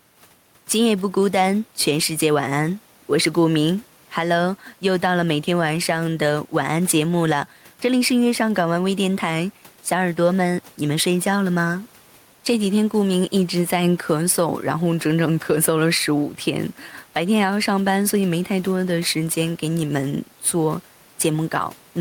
今夜不孤单，全世界晚安。我是顾明，Hello，又到了每天晚上的晚安节目了。这里是音乐上港湾微电台，小耳朵们，你们睡觉了吗？这几天顾明一直在咳嗽，然后整整咳嗽了十五天，白天还要上班，所以没太多的时间给你们做节目稿。那